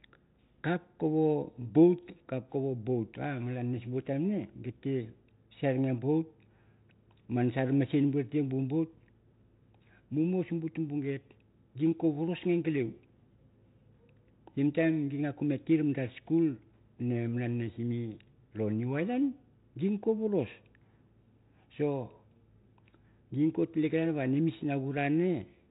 kap ka boat wan se masin sim bu boat. Mumu sim bu tumbu git ge veros me gelen. Sim time no selectim long school malagan na sim lo new ireland git tem no